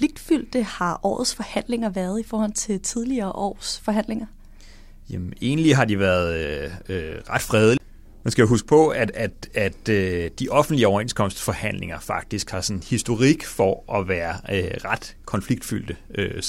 konfliktfyldte har årets forhandlinger været i forhold til tidligere års forhandlinger? Jamen, egentlig har de været øh, øh, ret fredelige. Man skal jo huske på, at, at, at øh, de offentlige overenskomstforhandlinger faktisk har sådan historik for at være øh, ret konfliktfyldte øh,